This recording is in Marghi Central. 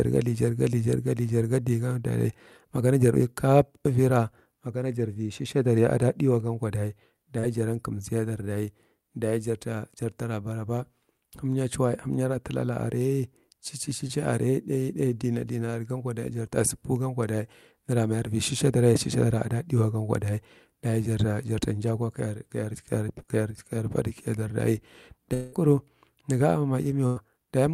jargalthi, jargalthi, jar galthigan dayi makana jar ui cab avira makana jalvi shishi dargankwa dayi aduɗiwagankwa dayi jaran kamziyadar, dayi. Ɗayi jarta, jartara baraba hamnya cuwa hamnyava talala arye, cici are ɗai ɗai dina dina aregankwa dayi nara mayarvi shishidararye shishidaran ada ɗiwagan dayi. Ɗayi barra, jartan njai akwa kagar, kayarsi, kayarsi kajar padi kiyadar dayi. kuru naga aranma imiwa, dayi